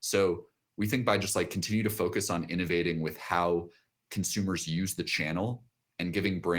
So we think by just like continue to focus on innovating with how consumers use the channel and giving